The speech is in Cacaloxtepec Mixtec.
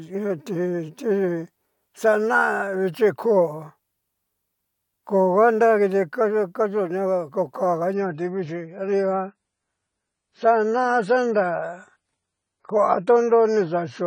Tititi xana chikó ko ga nra kiti ka kachó ña kokaga ñati vichi a nruguan xana xanra, kua toró ni xa